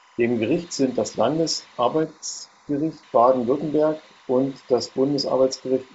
Dem Gericht sind das Landesarbeitsgericht Baden-Württemberg und das Bundesarbeitsgericht